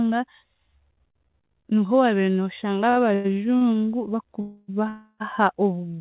niho waabiire nooshanga abajungu bakubaha obugabe